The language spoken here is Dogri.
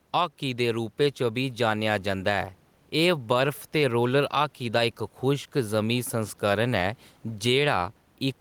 हाकी दे रूपै च बी जानेआ जंदा ऐ, एह्‌‌ बर्फ ते रोलर हाकी दा इक खुश्क-जमीं संस्करण ऐ जेह्‌‌ड़ा इक